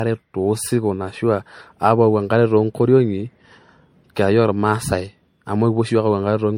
too sirkon, aapuo aau enkare too nkorionki enkerai ilmaasai amu kipuo oshi iyiook aau enkare too